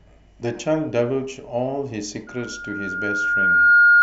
the child divulged all his secrets to his best friend